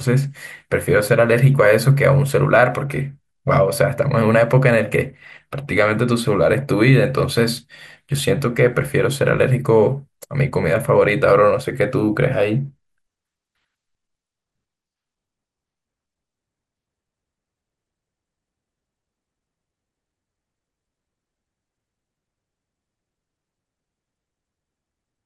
Entonces, prefiero ser alérgico a eso que a un celular porque, wow, o sea, estamos en una época en la que prácticamente tu celular es tu vida. Entonces, yo siento que prefiero ser alérgico a mi comida favorita, Ahora No sé qué tú crees ahí.